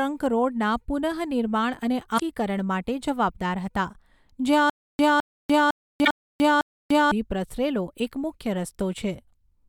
ટ્રંક રોડના પુનઃનિર્માણ અને આધુનિકીકરણ માટે જવાબદાર હતા, સુધી પ્રસરેલો એક મુખ્ય રસ્તો છે.